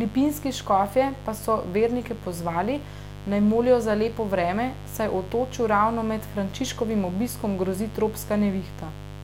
Filipinski škofje pa so vernike pozvali, naj molijo za lepo vreme, saj otočju ravno med Frančiškovim obiskom grozi tropska nevihta.